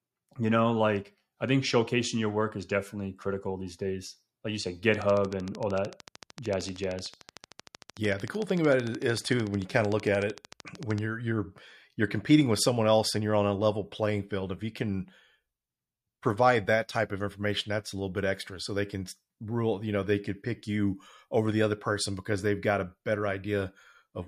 you know, like I think showcasing your work is definitely critical these days. Like you said, GitHub and all that jazzy jazz. Yeah, the cool thing about it is too when you kind of look at it, when you're you're you're competing with someone else and you're on a level playing field. If you can provide that type of information, that's a little bit extra. So they can rule, you know, they could pick you over the other person because they've got a better idea of